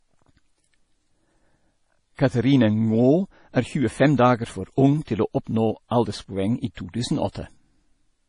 Catherine Ngo er 25 dager for ung til å oppnå alderspoeng i 2008.